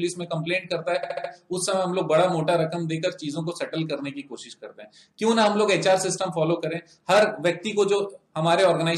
police में complaint करता है उस समय हम लोग बड़ा मोटा रकम देकर चीजों को सेटल करने की कोशिश करते हैं क्यों ना हम लोग एचआर सिस्टम फॉलो करें हर व्यक्ति को जो हमारे ऑर्गेनाइजेशन